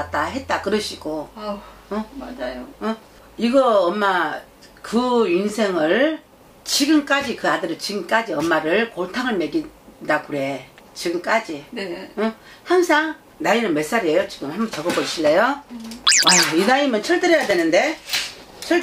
갔다 했다 그러시고 아우, 어? 맞아요 어? 이거 엄마 그 인생을 지금까지 그 아들을 지금까지 엄마를 골탕을 먹인다 그래 지금까지 네. 어? 항상 나이는 몇 살이에요? 지금 한번 적어보실래요? 음. 아유, 이 나이면 철들어야 되는데 철들어야